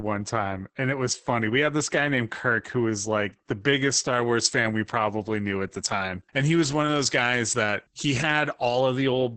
one time, and it was funny. We had this guy named Kirk who was like the biggest Star Wars fan we probably knew at the time. And he was one of those guys that he had all of the old